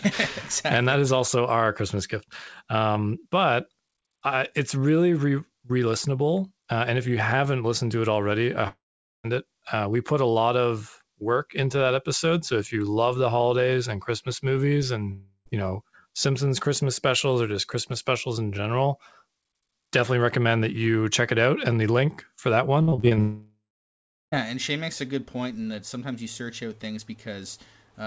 exactly. And that is also our Christmas gift. Um, but uh, it's really re listenable. Uh, and if you haven't listened to it already, I it. Uh, we put a lot of work into that episode. So if you love the holidays and Christmas movies and, you know, Simpsons Christmas specials or just Christmas specials in general, definitely recommend that you check it out. And the link for that one will be in Yeah, and Shane makes a good point in that sometimes you search out things because